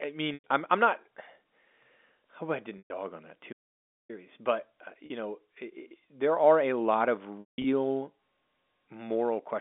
I mean, I'm I'm not. I hope I didn't dog on that too series, but uh, you know, it, it, there are a lot of real moral